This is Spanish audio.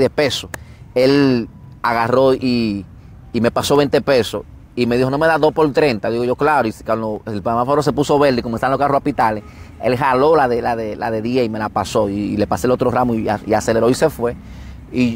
de pesos, él agarró y, me pasó 20 pesos y me dijo, no me da 2 por 30. Digo yo, claro, y cuando el panamáforo se puso verde, como están los carros hospitales, él jaló la de, la de, la de 10 y me la pasó y, le pasé el otro ramo y, y aceleró y se fue. Y